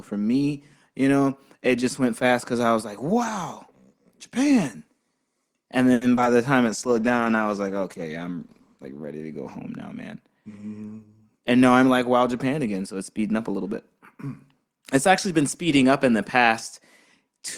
for me, you know, it just went fast because I was like, wow, Japan. And then by the time it slowed down, I was like, okay, I'm like ready to go home now, man. Mm-hmm. And now I'm like wild Japan again, so it's speeding up a little bit. it's actually been speeding up in the past two